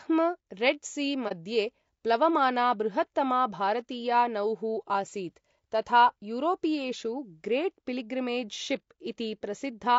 रह्म्, Red Sea मध्ये प्लवमाना बृहत्तमा भारतीया नौः आसीत् तथा यूरोपीयेषु ग्रेट् पिल्ग्रिमेज् शिप् इति प्रसिद्धा